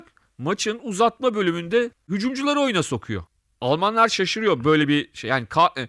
maçın uzatma bölümünde hücumcuları oyuna sokuyor. Almanlar şaşırıyor böyle bir şey. Yani ka- e,